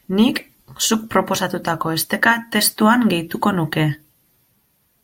Nik zuk proposatutako esteka testuan gehituko nuke.